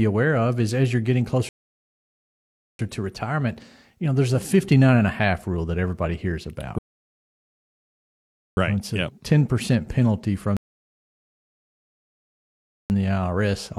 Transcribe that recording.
aware of is as you're getting closer to retirement, you know, there's a 59 and a half rule that everybody hears about. Right. It's a yep. 10% penalty from the IRS